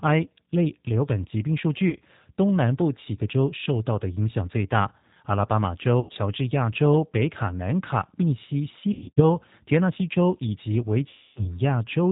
类流感疾病数据，东南部几个州受到的影响最大：阿拉巴马州、乔治亚州、北卡、南卡、密西西比州、田纳西州以及维尼亚州